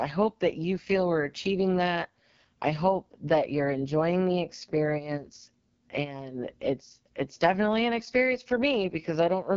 I hope that you feel we're achieving that. I hope that you're enjoying the experience and it's it's definitely an experience for me because I don't